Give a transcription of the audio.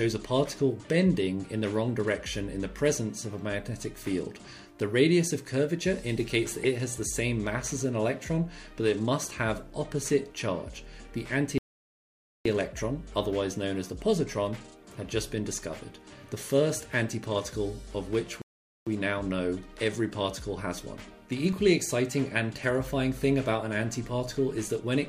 shows a particle bending in the wrong direction in the presence of a magnetic field. The radius of curvature indicates that it has the same mass as an electron, but it must have opposite charge. The anti-electron, otherwise known as the positron, had just been discovered, the first antiparticle of which we now know every particle has one. The equally exciting and terrifying thing about an antiparticle is that when it